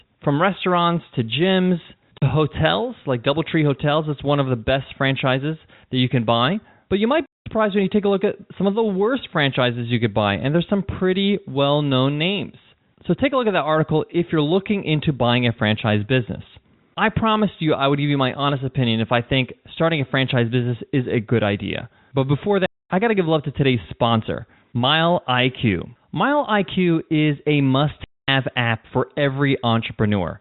from restaurants to gyms to hotels, like Doubletree Hotels. It's one of the best franchises that you can buy. But you might surprised when you take a look at some of the worst franchises you could buy, and there's some pretty well known names. So take a look at that article if you're looking into buying a franchise business. I promised you I would give you my honest opinion if I think starting a franchise business is a good idea. But before that, I gotta give love to today's sponsor, Mile IQ. Mile IQ is a must have app for every entrepreneur.